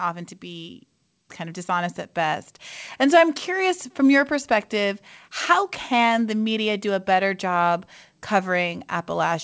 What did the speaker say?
often to be kind of dishonest at best. And so I'm curious from your perspective, how can the media do a better job covering Appalachia?